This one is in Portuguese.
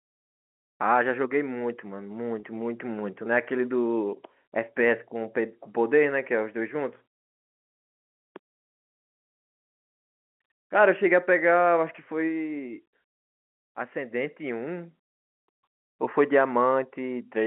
Ah, já joguei muito, mano. Muito, muito, muito. Não é aquele do FPS com, pe- com poder, né? Que é os dois juntos. Cara, eu cheguei a pegar, eu acho que foi Ascendente um ou foi Diamante 3